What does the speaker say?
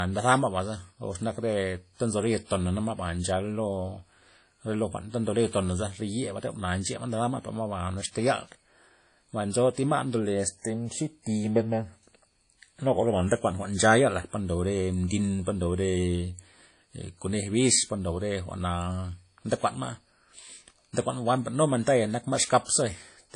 ndeza ma'baza or ze nak re nzo re ya' tona ma'ba ncha lo re lo jwa'n nta ndo lo ya' tonaza re yeba re jwa'na nche ma' ndeza ma' parba za axta yal, mba nzo thi ma' este mxi thi mbes men nuga orba nde kuan jwa'n jwa' ncha ya'la ndo re mbin ndo re conej bix po ndo re jwa'na nda kuan ma' nde kuan ma' jwa'n jwa'ma per nu ma' ta nak ma' exkap zebay,